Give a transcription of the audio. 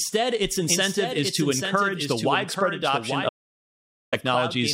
Instead, its incentive is to encourage the widespread adoption of technologies